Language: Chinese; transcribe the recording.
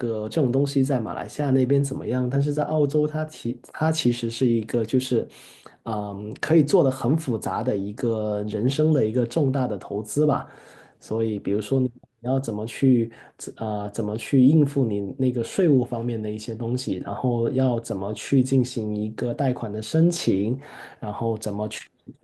个这种东西在马来西亚那边怎么样，但是在澳洲它其它其实是一个就是，嗯，可以做的很复杂的一个人生的一个重大的投资吧，所以比如说你你要怎么去，啊，怎么去应付你那个税务方面的一些东西，然后要怎么去进行一个贷款的申请。然后怎么去